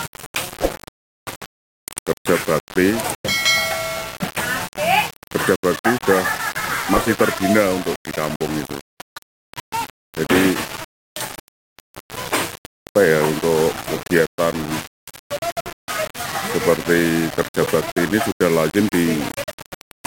kerja bakti kerja bakti sudah masih terbina untuk di kampung itu jadi apa ya untuk kegiatan seperti kerja bakti ini sudah lazim dilakukan